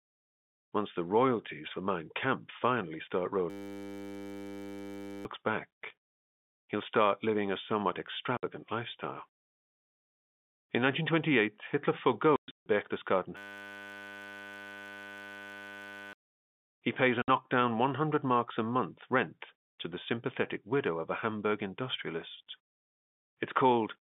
once the royalties for Mein Kampf finally start rolling looks back. He'll start living a somewhat extravagant lifestyle. In 1928, Hitler forgoes the Berchtesgaden He pays a knockdown 100 marks a month rent to the sympathetic widow of a Hamburg industrialist. It's called